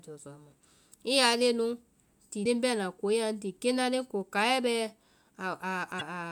jɔsɔ a ma. I ya a leŋɛ ti leŋ bɛna ko. i ya a nu ti keŋ la leŋ ko, kaiɛ bɛ